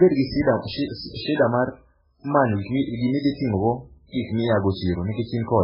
gi shida mar manyo gikmi, gima idhi tingo go gik miya go e chiro nikech in kode